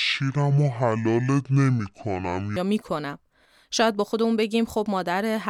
شیرم و حلالت نمیکنم یا میکنم شاید با خودمون بگیم خب مادر حق